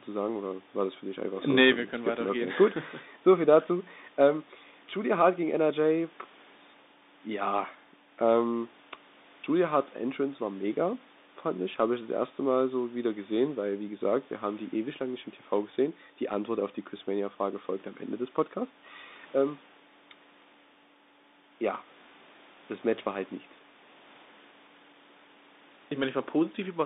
zu sagen oder war das für dich einfach so? Nee, wir können weitergehen. Okay, gut, so viel dazu. Ähm, Julia Hart gegen NRJ, ja, ähm, Julia Hart's Entrance war mega, fand ich. Habe ich das erste Mal so wieder gesehen, weil, wie gesagt, wir haben die ewig lang nicht im TV gesehen. Die Antwort auf die Chris mania frage folgt am Ende des Podcasts. Ähm, ja, das Match war halt nichts. Ich meine, ich war positiv